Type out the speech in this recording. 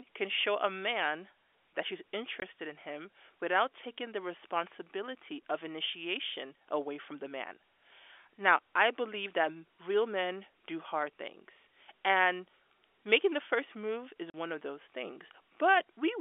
can show a man that she's interested in him without taking the responsibility of initiation away from the man. Now, I believe that real men do hard things, and making the first move is one of those things. But we